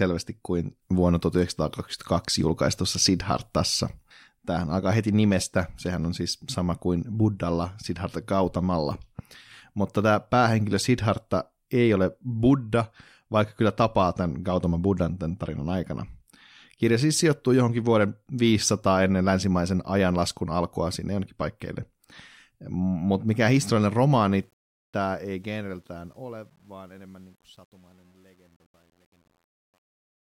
ilmiselvästi kuin vuonna 1922 julkaistussa Siddharthassa. Tämähän alkaa heti nimestä, sehän on siis sama kuin Buddalla Siddhartha Kautamalla. Mutta tämä päähenkilö Siddhartha ei ole Buddha, vaikka kyllä tapaa tämän Gautama Buddhan tämän tarinan aikana – Kirja siis sijoittuu johonkin vuoden 500 ennen länsimaisen ajanlaskun alkua sinne jonkin paikkeille. Mutta mikä historiallinen romaani tämä ei genereltään ole, vaan enemmän niin kuin satumainen legenda tai legendamainen satu.